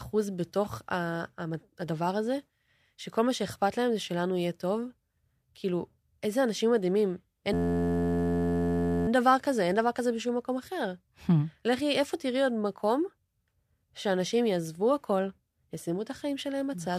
אחוז בתוך הדבר הזה, שכל מה שאכפת להם זה שלנו יהיה טוב. כאילו, איזה אנשים מדהימים. אין דבר כזה, אין דבר כזה בשום מקום אחר. Hmm. לכי, איפה תראי עוד מקום שאנשים יעזבו הכל, ישימו את החיים שלהם בצד,